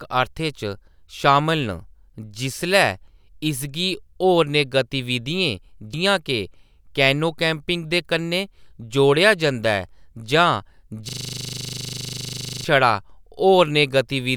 अर्थें च शामल न जिसलै इसगी होरनें गतिविधियें जिʼयां के कैनो कैंपिंग दे कन्नै जोड़ेआ जंदा ऐ, जां छड़ा होरनें गतिविधियें